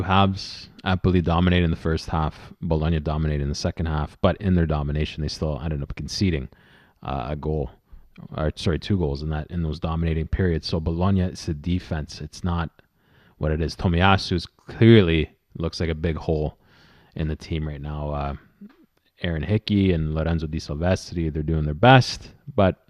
halves. Empoli dominated in the first half. Bologna dominated in the second half, but in their domination, they still ended up conceding uh, a goal or sorry, two goals in that in those dominating periods. So Bologna it's a defense. It's not what it is. Tomiyasu's clearly looks like a big hole in the team right now. Uh, Aaron Hickey and Lorenzo De Silvestri, they're doing their best, but